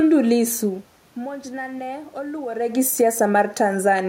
Tundu Lissu: monj na ne oluwore gi siasa mar Tanzania